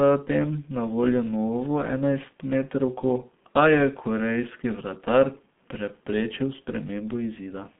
zatem na voljo novo enajstmetrovko, a je korejski vratar preprečil spremembo izida.